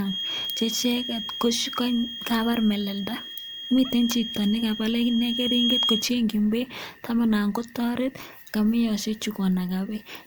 che icheget ko kobar melelda, miten chito ne kabal ak inee keringet kochengin beek tamanan kotoret ngamiosheju konaga beek.